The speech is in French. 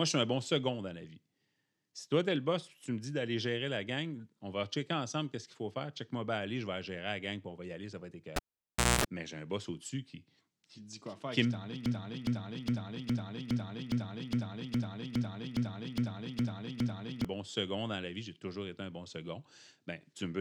Moi, je suis un bon second dans la vie. Si toi, t'es le boss, tu me dis d'aller gérer la gang, on va checker ensemble qu'est-ce qu'il faut faire. Check-moi, ben, aller, je vais gérer la gang, puis on va y aller, ça va être écœurant. Mais j'ai un boss au-dessus qui, qui dit quoi faire, qui, me, qui bon second dans la vie, j'ai toujours été un bon second. Ben, tu me veux